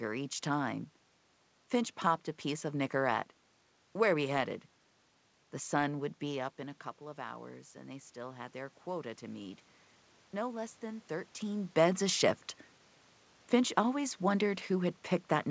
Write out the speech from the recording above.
each time. Finch popped a piece of Nicorette. Where we headed? The sun would be up in a couple of hours, and they still had their quota to meet no less than 13 beds a shift. Finch always wondered who had picked that